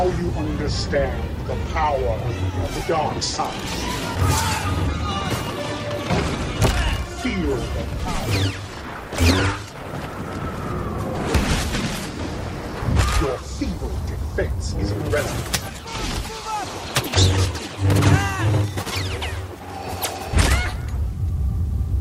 you understand the power of the dark side. Feel the power. Your feeble defense is irrelevant.